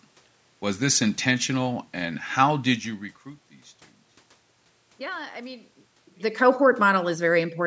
Was this intentional, and how did you recruit these students? Yeah, I mean, the cohort model is very important